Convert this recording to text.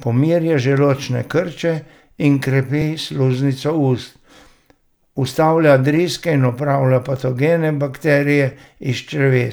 Pomirja želodčne krče in krepi sluznico ust, ustavlja driske in odpravlja patogene bakterije iz našega črevesja.